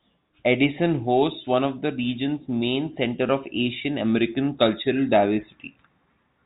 Edison hosts one of the region's main centers of Asian American cultural diversity.